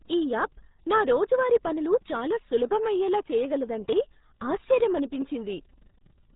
ఈ యాప్ నా రోజువారీ పనులు చాలా సులభమయ్యేలా చేయగలదంటే ఆశ్చర్యమనిపించింది.